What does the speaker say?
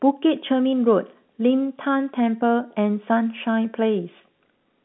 Bukit Chermin Road Lin Tan Temple and Sunshine Place